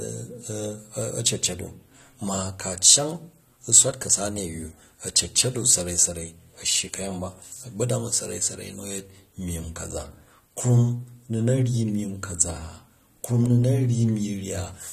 a̱cecet u ma ku̱ a cyang u swat kasa a̱neywu, a̱cecet u sa̱rei-sa̱rei a̱ shyi ka̱yenu ba, a̱gbodang u sa̱rei sa̱rei nu a̱ yet myim kaza. Krum ni na̱ nji mujim kaza? Krum ni na̱ nuyyi rya?